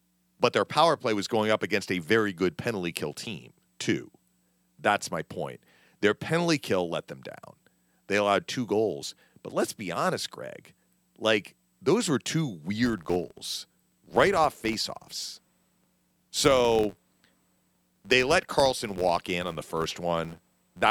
but their power play was going up against a very good penalty kill team, too. That's my point. Their penalty kill let them down. They allowed two goals. But let's be honest, Greg. Like, those were two weird goals right off faceoffs. So they let Karlsson walk in on the first one. That